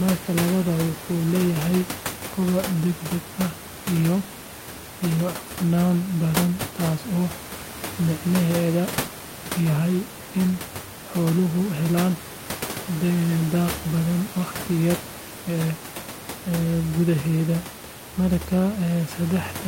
Marka labaad, wuxuu leeyahay koboc degdeg ah iyo cufnaan badan, taasoo micnaheedu yahay in xooluhu helaan daaq badan waqti yar gudaheed. Marka